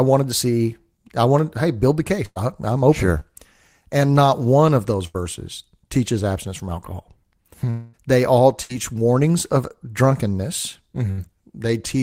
wanted to see, I wanted, hey, build the case. I, am open. Sure. And not one of those verses teaches abstinence from alcohol. Hmm. They all teach warnings of drunkenness. Mm-hmm. They teach